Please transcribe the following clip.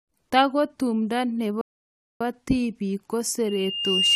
Tako tumndo nepo tipik ko seretoshek en